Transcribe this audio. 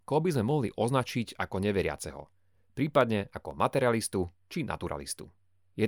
koho by sme mohli označiť ako neveriaceho, prípadne ako materialistu či naturalistu. Je